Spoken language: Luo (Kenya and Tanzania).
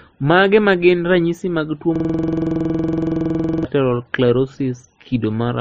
Mage magin ranyisi mag tuo lateral sclerosis kido mar